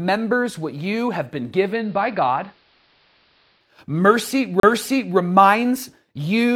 remembers what you have been given by God. Mercy reminds you